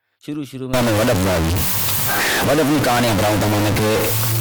شروع شروع میں امیں وڈف واہوی، وڈف نیں کہانڑی ہنبھرائوں تمیں کہ